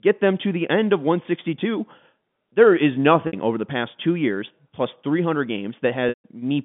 get them to the end of 162. There is nothing over the past two years plus 300 games that has me